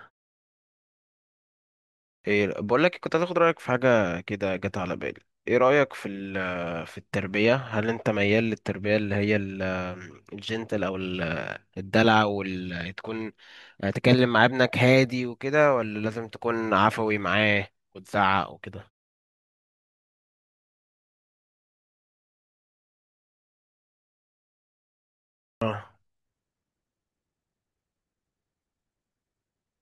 ايه بقول لك كنت هتاخد رايك في حاجه كده جت على بالي ايه رايك في ال- في التربيه هل انت ميال للتربيه اللي هي ال- الجنتل او ال- الدلع وال تكون تكلم مع ابنك هادي وكده ولا لازم تكون عفوي معاه وتزعق وكده اه